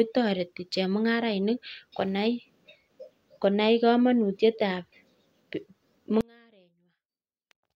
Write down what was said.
kotoreti chemung'arainik konai kamanutiyetab mung'arenywai